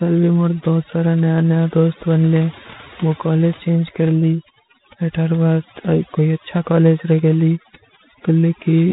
ସାଲ ଭୀ ମୌର ବହୁତ ସାରା ନଯା ନଯା ତୋସ୍ଟ ବନ ଲେ ମୌ କଲେଜ ଚେଂଜ କର ଲୀ ଫେଟର ବାଦ କୋଈ ଅଚ୍ଛା କଲେଜ ରହ ଗଲୀ